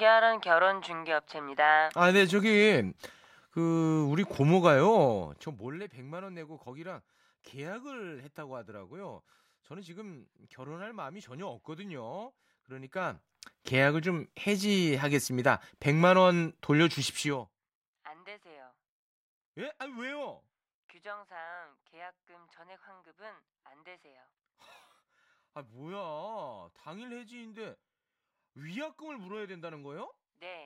결혼, 결혼 중개업체입니다. 아, 네, 저기 그 우리 고모가요. 저 몰래 100만 원 내고 거기랑 계약을 했다고 하더라고요. 저는 지금 결혼할 마음이 전혀 없거든요. 그러니까 계약을 좀 해지하겠습니다. 100만 원 돌려 주십시오. 안 되세요. 예? 아, 왜요? 규정상 계약금 전액 환급은 안 되세요. 아, 뭐야. 당일 해지인데 위약금을 물어야 된다는 거예요? 네.